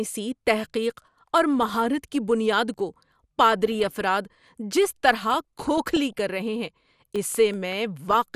تحقیق اور مہارت کی بنیاد کو پادری افراد جس طرح کھوکھلی کر رہے ہیں اس سے میں واقعی